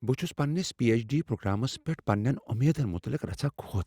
بہٕ چھس پنٛنس پی ایچ ڈی پرٛوگرامس پیٹھ پننین امیدن متعلق رژھاہ کھوژان